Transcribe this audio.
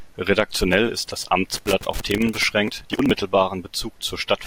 Redaktionell ist das Amtsblatt auf Themen beschränkt, die unmittelbaren Bezug zur